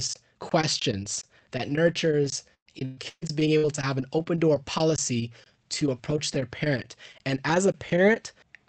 questions, that nurtures you know kids being able to have an open door policy to approach their parent and as a parent